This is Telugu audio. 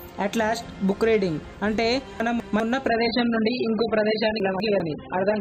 అట్ లాస్ట్ బుక్ రీడింగ్ అంటే మనం ఉన్న ప్రదేశం నుండి ఇంకో ప్రదేశానికి వెళ్ళమని అర్థం